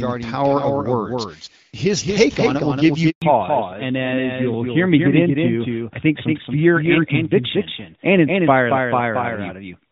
regarding the power of words. His take on it will give you pause, and as you'll hear me get into, I think some fear and conviction and inspire the fire out of you.